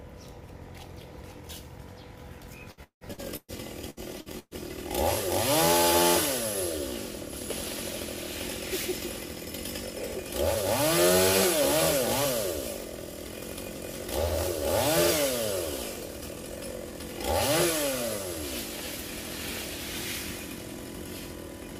Thank you.